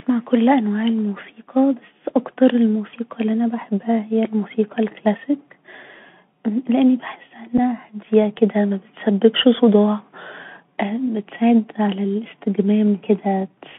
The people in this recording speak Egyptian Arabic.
اسمع كل أنواع الموسيقى بس اكتر الموسيقى اللي أنا بحبها هي الموسيقى الكلاسيك لأني بحسها انها هادية كده مبتسببش صداع بتساعد على الاستجمام كده